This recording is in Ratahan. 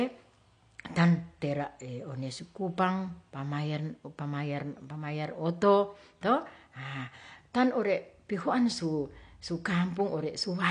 tan tera onesu kupang pamayen opa mayaren bamayaran oto, tan ore' pihuan su kampung su